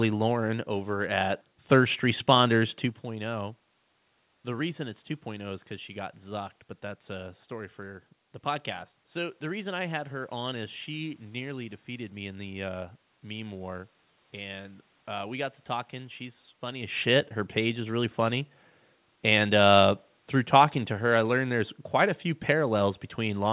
Lauren, over at Thirst Responders 2.0. The reason it's 2.0 is because she got zucked, but that's a story for the podcast. So the reason I had her on is she nearly defeated me in the uh, meme war, and uh, we got to talking. She's funny as shit. Her page is really funny, and uh, through talking to her, I learned there's quite a few parallels between law